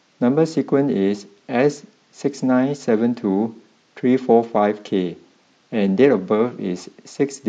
number sequence is S six nine seven two three four five K and date of birth is six